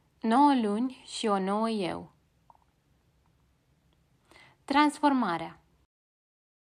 9 luni și o nouă eu. Transformarea